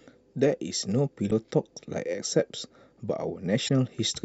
there is no pillow talk like excepts about our national history